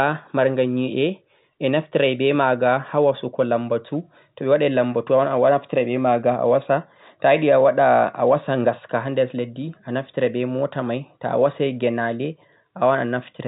margha nyi'e beh naftiran beh magha ha wasugo lambatu to beh wadai lambatu a wawan naftira beh magha a wasa to'a yidi a wasa gaska ha der leddi a naftira beh mota mai to'a wasai ghenale a wawan a naftira